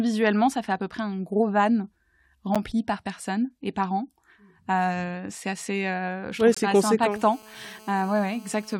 visuellement, ça fait à peu près un gros van rempli par personne et par an. Euh, c'est assez, euh, je trouve trouve assez impactant. Euh, ouais, ouais, exactement.